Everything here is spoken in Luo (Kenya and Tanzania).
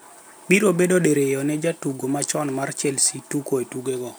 Biro bedo diriyo ne jatugo machon mar Chelsea tugo e tukego.